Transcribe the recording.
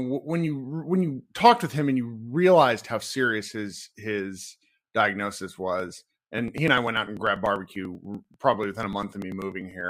know when you when you talked with him and you realized how serious his his diagnosis was, and he and I went out and grabbed barbecue probably within a month of me moving here,